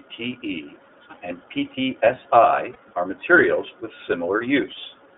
and PtSi are materials with similar use.